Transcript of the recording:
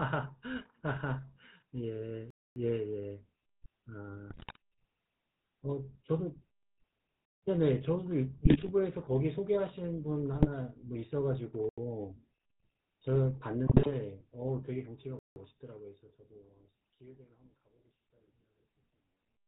예, 예, 예. 아, 어, 저도, 네네, 저도 유- 유튜브에서 거기 소개하신 분 하나 뭐 있어가지고, 제가 봤는데, 어, 되게 경치가 멋있더라고요. 그래서 저도 기회 되면 한번 가보고 싶다는 생각을 했었습니다.